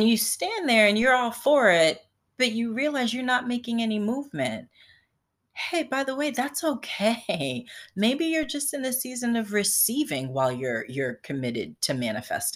you stand there and you're all for it, but you realize you're not making any movement hey by the way that's okay maybe you're just in the season of receiving while you're you're committed to manifesting